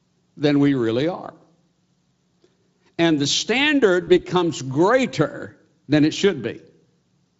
than we really are and the standard becomes greater than it should be.